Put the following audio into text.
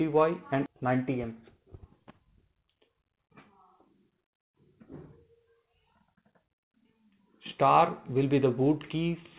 and F90M. Star will be the boot key